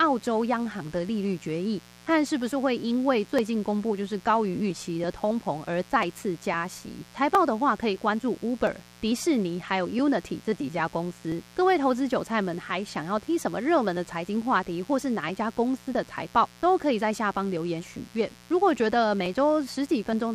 澳洲央行的利率决议。看是不是会因为最近公布就是高于预期的通膨而再次加息？财报的话，可以关注 Uber。迪士尼还有 Unity 这几家公司，各位投资韭菜们还想要听什么热门的财经话题，或是哪一家公司的财报，都可以在下方留言许愿。如果觉得每周十几分钟